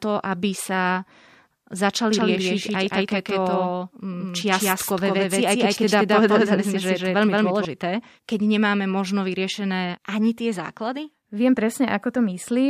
to, aby sa začali riešiť aj takéto mm, čiastkové veci, aj keď teda povedali sme si, že je to veľmi dôležité, keď nemáme možno vyriešené ani tie základy? Viem presne, ako to myslíš.